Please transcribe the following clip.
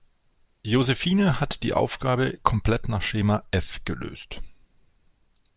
Josephine hat die Aufgabe komplett nach Schema F gelöst.